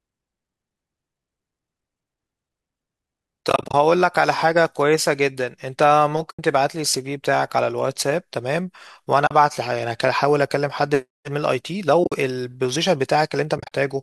طب هقول لك على حاجة كويسة جدا انت ممكن تبعت لي السي في بتاعك على الواتساب تمام وانا ابعت لي يعني هحاول اكلم حد من الاي تي لو البوزيشن بتاعك اللي انت محتاجه